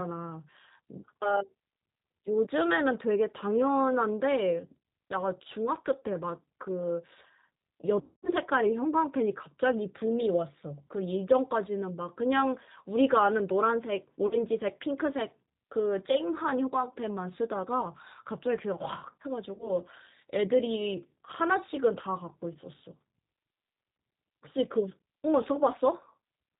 있잖아. 요즘에는 되게 당연한데, 내가 중학교 때 막 그 옅은 색깔의 형광펜이 갑자기 붐이 왔어. 그 이전까지는 막 그냥 우리가 아는 노란색, 오렌지색, 핑크색 그 쨍한 형광펜만 쓰다가 갑자기 그게 확 해가지고 애들이 하나씩은 다 갖고 있었어. 혹시 그, 응, 써봤어?